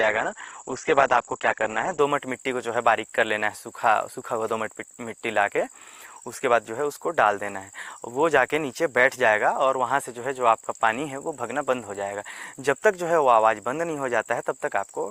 जाएगा ना उसके बाद आपको क्या करना है दोमट मिट्टी को जो है बारीक कर लेना है सूखा सूखा हुआ दोमट मिट्टी ला के उसके बाद जो है उसको डाल देना है वो जाके नीचे बैठ जाएगा और वहाँ से जो है जो आपका पानी है वो भगना बंद हो जाएगा जब तक जो है वो आवाज़ बंद नहीं हो जाता है तब तक आपको